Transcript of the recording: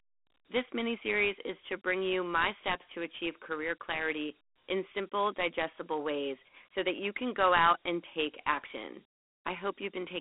This mini series is to bring you my steps to achieve career clarity in simple, digestible ways so that you can go out and take action. I hope you've been